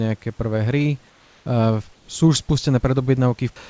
nejaké prvé hry, sú už spustené predobjednávky